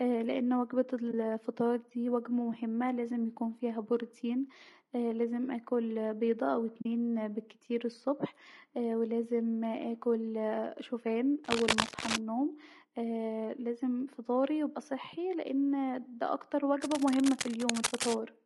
لأن وجبه الفطار دي وجبه مهمه لازم يكون فيها بروتين لازم اكل بيضه أو اتنين بالكتير الصبح ولازم اكل شوفان اول ما اصحي من النوم ااااا لازم فطاري يبقي صحي لأن دا اكتر وجبه مهمه في اليوم الفطار